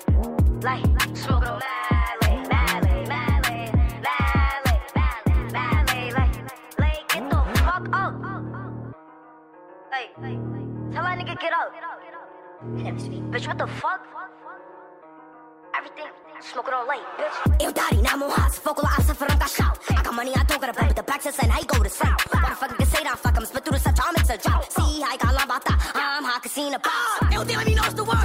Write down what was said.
on tell that nigga get up. Bitch, what the fuck? Everything, smoking on light, bitch. Eu daddy, now I'm on hot, fuck all the for I'm got shot. I got money, I don't gotta pay, but the back to send, I go to sleep. Why the fuck nigga say that? Fuck, I'm spit through the set, a drop. See, I got line about that seen a box. Eu tenho I minha nossa do world,